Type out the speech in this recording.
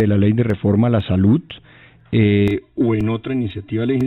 de la ley de reforma a la salud eh, o en otra iniciativa